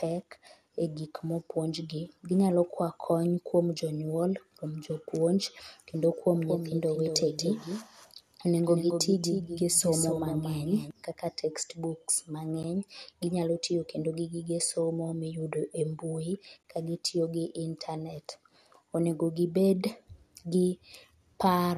pek e gik egik mopuonjgi. Ginyalo kwayo kony kuom jonyuol, kuom jopuonj kendo kuom nyithindo wetegi. Onego giti gi gige somo mang'eny kaka text books mang'eny, ginyalo tiyo kendo gi gige somo miyudo e mbui ka gitiyo gi internet, onego gibed gi paro